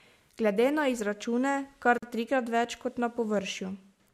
Glede na izračune kar trikrat več kot na površju.